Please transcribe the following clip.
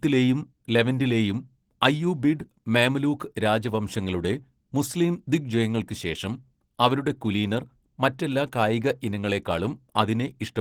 ഈജിപ്തിലെയും ലെവന്റിലെയും Ayyubid, Mamluk രാജവംശങ്ങളുടെ മുസ്ലീം ദിഗ്വിജയങ്ങൾക്കു ശേഷം, അവരുടെ കുലീനർ മറ്റെല്ലാ കായിക ഇനങ്ങളെക്കാളും അതിനെ